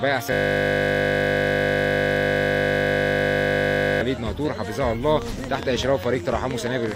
ذبائح سنابر وليد ناطور حفظها الله تحت إشراف فريق ترحمه سنابر